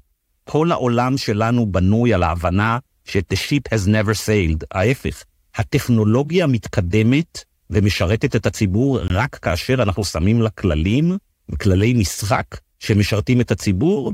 כל העולם שלנו בנוי על ההבנה ש-the ship has never sailed. ההפך, הטכנולוגיה מתקדמת ומשרתת את הציבור רק כאשר אנחנו שמים לה כללים כללי משחק שמשרתים את הציבור,